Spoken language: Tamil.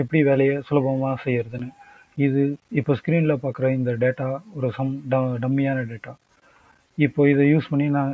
எப்படி வேலையை சுலபமாக செய்கிறதுன்னு இது இப்போ ஸ்க்ரீனில் பார்க்குற இந்த டேட்டா ஒரு சம் டம்மியான டேட்டா இப்போ இதை யூஸ் பண்ணி நான்